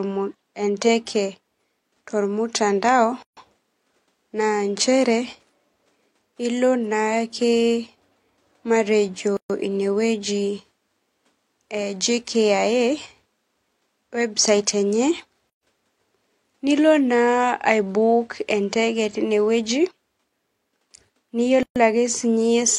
enteke tormutandao na nchere ilo naake matejo inewueji e jkia website enye nilo naa aibuuk enteke tinewueji niyiolo ake